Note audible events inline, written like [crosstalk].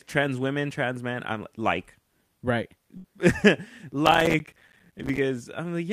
trans women, trans men. I'm like, right, [laughs] like because I'm like,